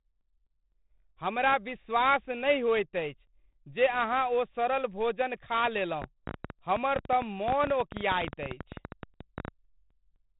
हमरा विश्वास नहि होइत अछि जे अहाँ ओ सड़ल भोजन खा ललहुँ। हमर तऽ मन ओकियाइत अछि।